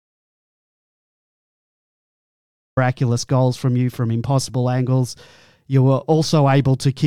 miraculous goals from you from impossible angles. You were also able to kick